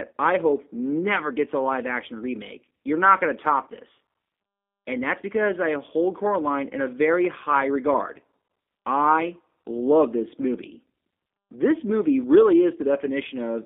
I hope never gets a live action remake. You're not going to top this. And that's because I hold Coraline in a very high regard. I love this movie. This movie really is the definition of